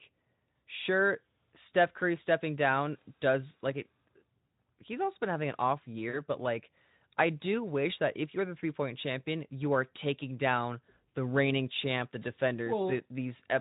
sure, Steph Curry stepping down does, like, it. He's also been having an off year, but, like, I do wish that if you're the three point champion, you are taking down the reigning champ, the defenders, well, the, these